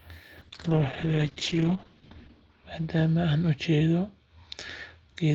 loo hagaajiye madama aan ujeedo geeda